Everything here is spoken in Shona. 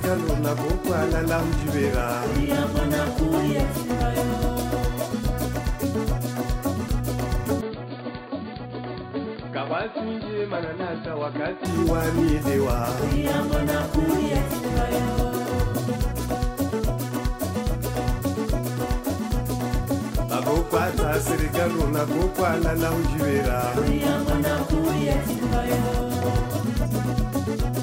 unakokwalala mjibera uliambona tibayo na basinji mana nata wakati wa midewa bakokwata serikalu nakokwala na ujibera